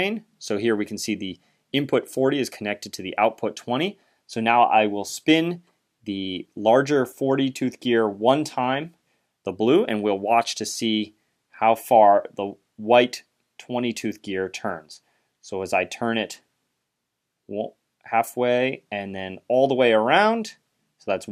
train. So here we can see the input 40 is connected to the output 20. So now I will spin the larger 40 tooth gear one time, the blue, and we'll watch to see how far the white 20 tooth gear turns. So as I turn it halfway and then all the way around, so that's